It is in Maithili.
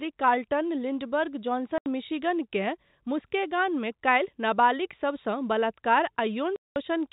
कार्लटन लिंडबर्ग जॉनसन मिशिगनकेँ मुस्केगॉनमे काल्हि नाबालिग सबसँ बलात्कार आ यौन शोषण